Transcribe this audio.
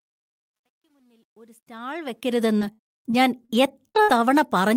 എന്‍റെ കടയ്ക്ക് മുന്നിൽ ഒരു സ്റ്റാൾ വെക്കരുതെന്ന് ഞാൻ എത്ര തവണ പറഞ്ഞു